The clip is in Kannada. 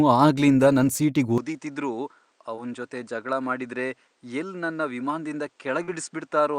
ಆಗ್ಲಿಂದ ನನ್ ಸೀಟಿಗ್ ಒದೀತಿದ್ರೂ ಅವ್ನ್ ಜೊತೆ ಜಗ್ಳ ಮಾಡಿದ್ರೆ ಎಲ್ಲ್ ನನ್ನ ವಿಮಾನ್ದಿಂದ ಕೆಳಗಿಳಿಸ್ಬಿಡ್ತಾರೋ ಅಂತ